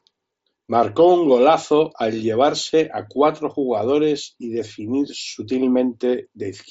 Marcó un golazo al llevarse a cuatro jugadores y definir sutilmente de